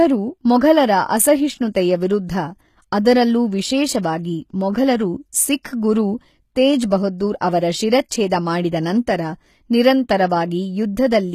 ಮೊಘಲರ ಅಸಹಿಷ್ಣುತೆಯ ವಿರುದ್ಧ ಅದರಲ್ಲೂ ವಿಶೇಷವಾಗಿ ಮೊಘಲರು ಸಿಖ್ ಗುರು ತೇಜ್ ಬಹದ್ದೂರ್ ಅವರ ಶಿರಚ್ಛೇದ ಮಾಡಿದ ನಂತರ ನಿರಂತರವಾಗಿ ಯುದ್ಧದಲ್ಲಿ